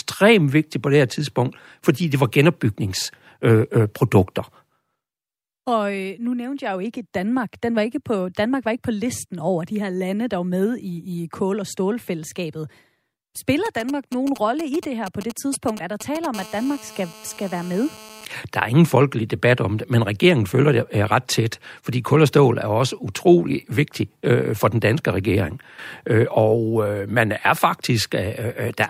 ekstremt vigtigt på det her tidspunkt, fordi det var genopbygningsprodukter. Øh, øh, og øh, nu nævnte jeg jo ikke Danmark. Den var ikke på, Danmark var ikke på listen over de her lande, der var med i, i kul- og stålfællesskabet. Spiller Danmark nogen rolle i det her på det tidspunkt? Er der tale om, at Danmark skal, skal være med? Der er ingen folkelig debat om det, men regeringen følger det øh, ret tæt, fordi kul og stål er også utrolig vigtig øh, for den danske regering. Øh, og øh, man er faktisk, øh, øh der